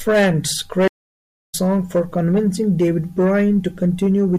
Frantz credited song for convincing David Byrne to continue with